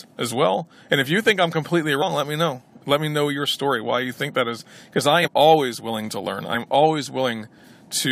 as well. And if you think I'm completely wrong, let me know. Let me know your story, why you think that is, because I always willing to learn. I am always willing to